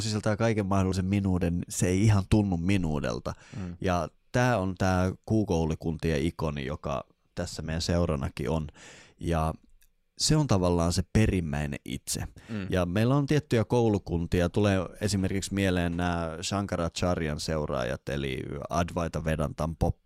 sisältää kaiken mahdollisen minuuden, se ei ihan tunnu minuudelta. Mm. Ja tämä on tämä kuukoulikuntien ikoni, joka tässä meidän seuranakin on. Ja se on tavallaan se perimmäinen itse. Mm. Ja meillä on tiettyjä koulukuntia, tulee esimerkiksi mieleen nämä Shankaracharyan seuraajat, eli Advaita Vedantan Poppo,